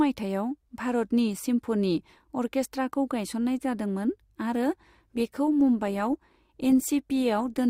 मायथाइयाव, भारतनि सिम्फनी अर्केस्ट्राखौ गायसननाय जादोंमोन, आरो बिखौ मुम्बाइआव एनसिपिएआव